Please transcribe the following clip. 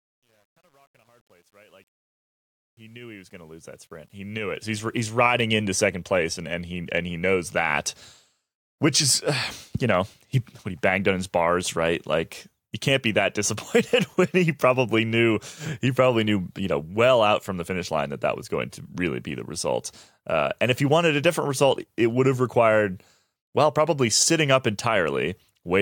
Yeah, kind of rocking a hard place, right? Like he knew he was going to lose that sprint. He knew it. So he's he's riding into second place, and and he and he knows that, which is, you know, he when he banged on his bars, right? Like he can't be that disappointed when he probably knew he probably knew you know well out from the finish line that that was going to really be the result. Uh, and if he wanted a different result, it would have required well probably sitting up entirely, waiting